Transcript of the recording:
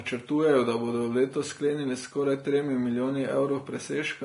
Načrtujejo, da bodo leto sklenili s skoraj tremi milijoni evrov presežka.